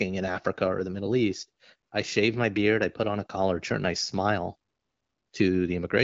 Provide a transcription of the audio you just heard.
in Africa or the Middle East, I shave my beard, I put on a collared shirt, and I smile to the immigration